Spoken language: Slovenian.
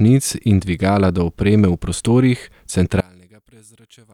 stopnic in dvigala do opreme v prostorih, centralnega prezračevanja